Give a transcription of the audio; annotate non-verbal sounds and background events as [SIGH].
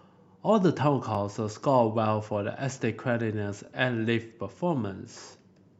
all the town councils scored well for the estate [UNINTELLIGIBLE] and lift performance